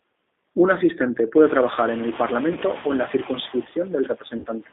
Un asistente puede trabajar en el parlamento o en la circunscripción del representante.